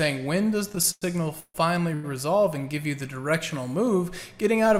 saying when does the signal finally resolve and give you the directional move, getting out of